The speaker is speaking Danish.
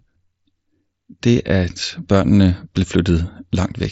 det, at børnene blev flyttet langt væk,